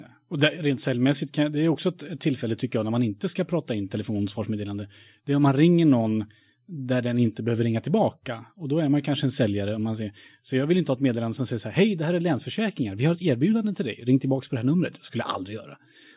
det. Och där, rent säljmässigt, kan, det är också ett tillfälle tycker jag när man inte ska prata in telefonsvarsmeddelande. Det är om man ringer någon där den inte behöver ringa tillbaka. Och då är man kanske en säljare. Om man säger, så jag vill inte ha ett meddelande som säger så här, hej det här är Länsförsäkringar, vi har ett erbjudande till dig, ring tillbaka på det här numret. Det skulle jag aldrig göra.